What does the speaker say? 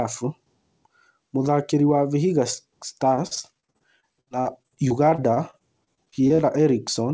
Mũtharĩkĩri wa Vihiga Stars na Ũganda Piera-Erickson